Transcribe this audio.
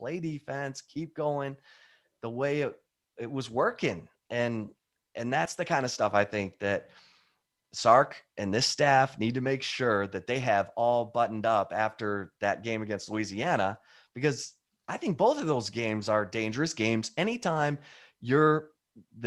play defense, keep going the way it, it was working. And and that's the kind of stuff I think that Sark and this staff need to make sure that they have all buttoned up after that game against Louisiana because I think both of those games are dangerous games anytime you're the